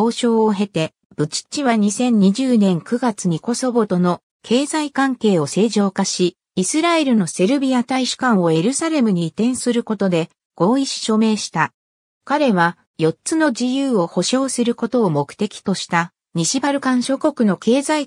交渉を経て、ブチッチは2020年9月にコソボとの経済関係を正常化し、イスラエルのセルビア大使館をエルサレムに移転することで、合意し署名した。彼は4つの自由を保障することを目的とした西バルカン諸国の経済